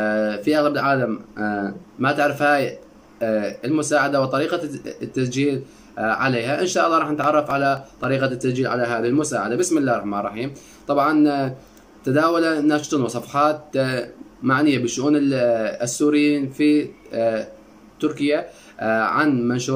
آه، في أغلب العالم آه، ما تعرف هاي آه، المساعدة وطريقة التسجيل عليها إن شاء الله راح نتعرف على طريقة التسجيل على هذه المساعدة بسم الله الرحمن الرحيم طبعا تداول ناشطون وصفحات معنية بشؤون السوريين في تركيا آه، عن منشورات